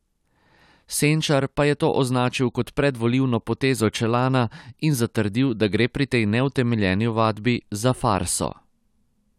Senčar pa je to označil kot predvolilno potezo Čelana in zatrdil, da gre pri tej neutemeljeni ovadbi za farso.